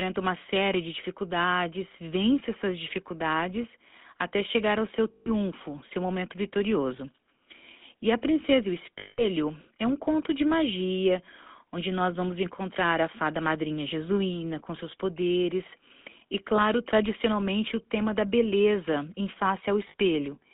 uma série de dificuldades, vence essas dificuldades até chegar ao seu triunfo, seu momento vitorioso. E A Princesa e o Espelho é um conto de magia, onde nós vamos encontrar a fada madrinha jesuína com seus poderes e, claro, tradicionalmente o tema da beleza em face ao espelho,